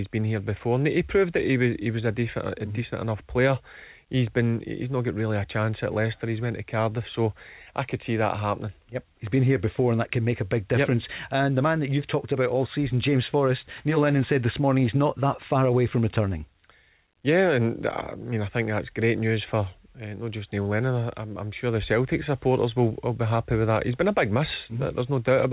he's been here before, and he proved that he was he was a, a decent enough player. He's been he's not got really a chance at Leicester. He's went to Cardiff, so I could see that happening. Yep, he's been here before, and that can make a big difference. Yep. And the man that you've talked about all season, James Forrest, Neil Lennon said this morning he's not that far away from returning. Yeah, and uh, I mean I think that's great news for uh, eh, not just Neil Lennon. I'm, I'm, sure the Celtic supporters will, will be happy with that. He's been a big miss. Mm-hmm. There's no doubt